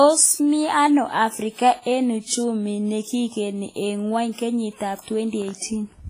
Tos mi ano Afrika eng uchumi nikigeni eng ngwony kenyit ab 2018